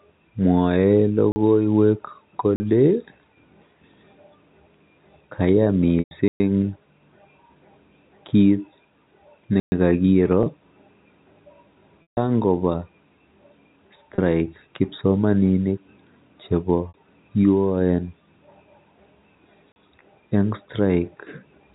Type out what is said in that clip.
Mwoei logoiwek kole, kaya mising kiit nekakiro kangoba Strike kipsomaninik chebo UON. Eng Strike